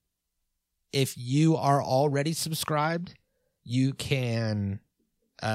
if you are already subscribed, you can